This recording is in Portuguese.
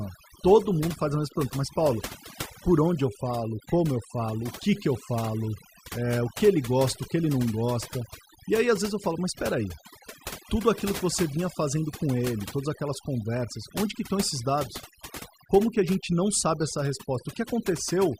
todo mundo faz a mesma pergunta. Mas, Paulo, por onde eu falo? Como eu falo? O que que eu falo? É, o que ele gosta? O que ele não gosta? E aí, às vezes, eu falo, mas espera aí. Tudo aquilo que você vinha fazendo com ele, todas aquelas conversas, onde que estão esses dados? Como que a gente não sabe essa resposta? O que aconteceu